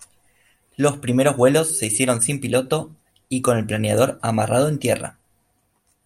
Los primeros vuelos se hicieron sin piloto, y con el planeador amarrado en tierra.